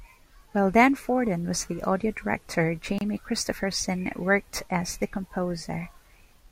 While Dan Forden was the audio director, Jamie Christopherson worked as the composer.